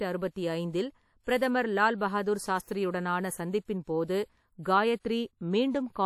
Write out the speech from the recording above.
அறுபத்தி ஐந்தில், பிரதமர் லால் பகதூர் சாஸ்திரியுடனான சந்திப்பின் போது, ​​காயத்ரி மீண்டும்